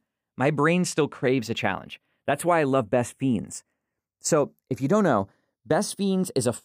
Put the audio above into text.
my brain still craves a challenge. That's why I love Best Fiends. So, if you don't know, Best Fiends is a